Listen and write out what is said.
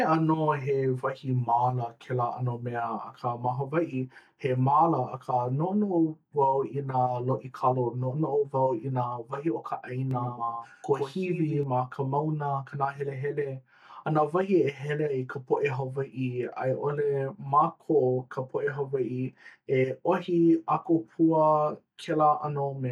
ʻano he wahi māla kēlā ʻano mea akā ma hawaiʻi he māla akā noʻonoʻo wau i nā loʻi kalo noʻonoʻo wau i nā wahi o ka ʻāina ma kuahiwi ma ka mauna ka nāhelehele a nā wahi e hele ai ka poʻe hawaiʻi a i ʻole mākou ka poʻe hawaiʻi e ʻohi ʻako pua, kēlā ʻano